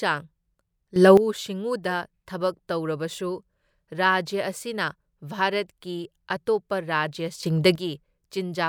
ꯆꯥꯡ ꯂꯧꯎ ꯁꯤꯡꯎꯗ ꯊꯕꯛ ꯇꯧꯔꯕꯁꯨ, ꯔꯥꯖ꯭ꯌ ꯑꯁꯤꯅ ꯚꯥꯔꯠꯀꯤ ꯑꯇꯣꯞꯄ ꯔꯥꯖ꯭ꯌꯁꯤꯡꯗꯒꯤ ꯆꯤꯟꯖꯥꯛ